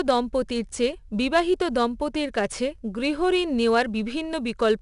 দম্পতির চেয়ে, বিবাহিত দম্পতির কাছে গৃহঋণ নেওয়ার বিভিন্ন বিকল্প